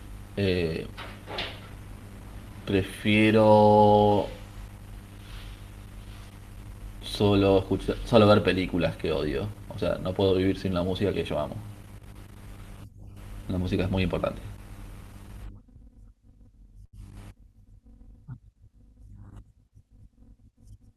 Eh, prefiero solo escuchar, solo ver películas que odio. O sea, no puedo vivir sin la música que yo amo. La música es muy importante.